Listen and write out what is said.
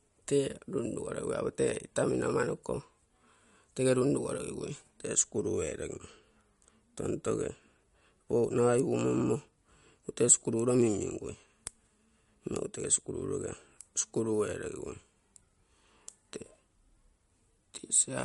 tege runrugo-rogigui apo tee itamino amanoko, tege runrugorogigui tee kul erogimo. Tontoge nagai umommo sikurue mimmimgui egu tege sikuru-roge sikuru rogigui. Tee tisa